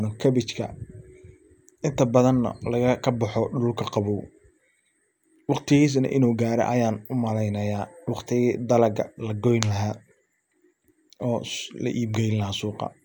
cabbage ka inta badana kabaxo dhulka qaboow waqtigiisana inu gare ayan u malaynaya waqtigi dalaga la goyn laha oo la iib gayn laha suuqa.